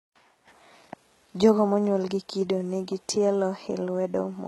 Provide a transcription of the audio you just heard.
Jogo monyuol gi kido ni nigi tielo hi lwedo